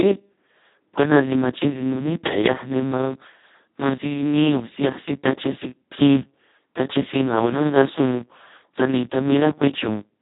kwenta si man chií si nun niín taj 'hiaj nej man si niin ñunj si 'hiaj sij tache sij kinj tache sij nga unánj rasun sani ta huin ráj kwi chunj,